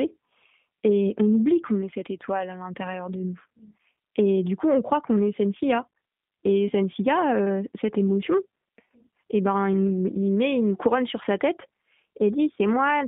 et on oublie qu'on est cette étoile à l'intérieur de nous. Et du coup, on croit qu'on est Sensia. Et Sensia, euh, cette émotion, et eh ben il, met une couronne sur sa tête et dit c'est moi,